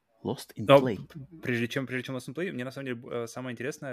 Lost in Но, а, Play. Прежде чем, прежде чем Lost in Play, мне на самом деле э, самое интересное